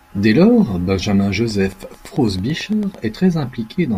Dès lors, Benjamin Joseph Frobisher est très impliqué dans